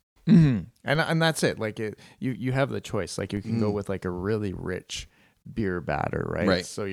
Mm-hmm. And and that's it. Like it, you you have the choice. Like you can mm. go with like a really rich beer batter, right? Right. So you're